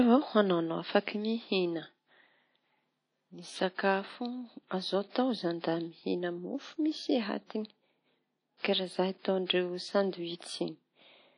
avao ho añao no afaky mihina. Ny sakafo azo atao izañy da mihina mofo misy atiñy karaza ataon-dreo sandoitsy iñy